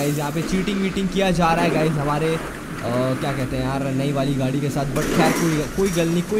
guys यहाँ पे cheating वीटिंग किया जा रहा है गाइज हमारे आ, क्या कहते हैं यार नई वाली गाड़ी के साथ बट खैर कोई कोई गल नहीं कोई